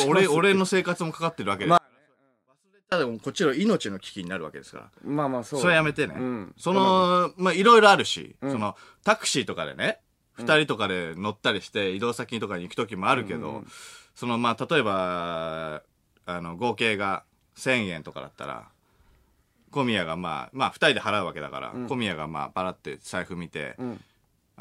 俺俺の生活もかかってるわけですかたらこっちの命の危機になるわけですからまあまあそうそれやめてね、うんそのまあいろいろあるし、そのタクシーとかでね2人とかで乗ったりして移動先とかに行く時もあるけど、そのまあ例えばあの合計が1,000円とかだったら小宮がまあまあ2人で払うわけだから、小宮がまあパラって財布見て「ん